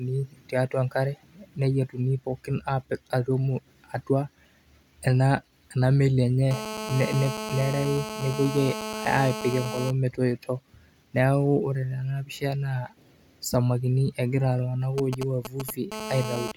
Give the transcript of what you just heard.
tiatua enkare, neyietuni pookin aapik atua ena meli eenye nerei nepuoi aapik enkolong' metoito. Niaku ore teena pisha naa isamakini egira kulo tung'anak looji wavuvi aitau